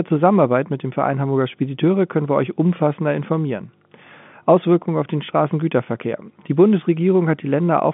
Zusammenarbeit mit dem Verein Hamburger Spediteure können wir euch umfassender informieren. Auswirkungen auf den Straßengüterverkehr. Die Bundesregierung hat die Länder